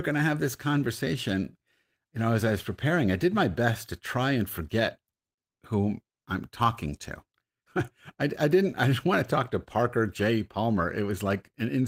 going to have this conversation, you know, as I was preparing, I did my best to try and forget whom I'm talking to. I, I didn't I just want to talk to Parker J. Palmer. It was like an